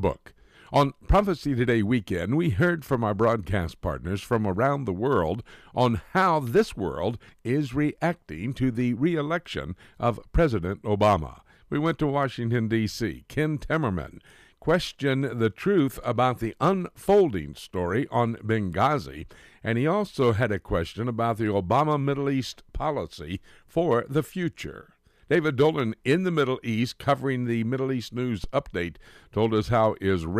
book. On Prophecy Today weekend, we heard from our broadcast partners from around the world on how this world is reacting to the re-election of President Obama. We went to Washington, D.C. Ken Timmerman Question the truth about the unfolding story on Benghazi, and he also had a question about the Obama Middle East policy for the future. David Dolan in the Middle East, covering the Middle East News Update, told us how Israeli